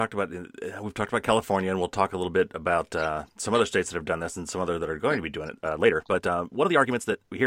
talked about, uh, we've talked about California, and we'll talk a little bit about uh, some other states that have done this and some other that are going to be doing it uh, later. But um, one of the arguments that we hear,